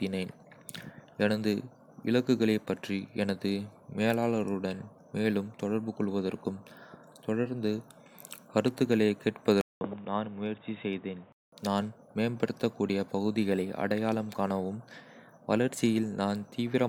செலுத்தினேன். எனது இலக்குகளைப் பற்றி எனது மேலாளருடன் மேலும் தொடர்புகொள்வதற்கும், தொடர்ந்து கருத்துக்களைக் கேட்பதற்கும் நான் முயற்சி செய்தேன். நான் மேம்படுத்தக்கூடிய பகுதிகளை அடையாளம் காணவும், வளர்ச்சியில் நான் தீவிரமாக